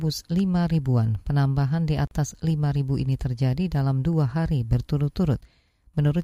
5 ribuan. Penambahan di atas 5 ribu ini terjadi dalam dua hari berturut-turut. Menurut